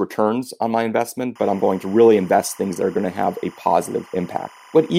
returns on my investment, but I'm going to really invest things that are going to have a positive impact. What